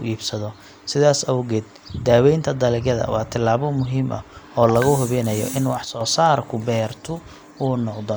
iibsado. Sidaas awgeed, daaweynta dalagyada waa tallaabo muhiim ah oo lagu hubinayo in wax soo saarka beertu uu noqdo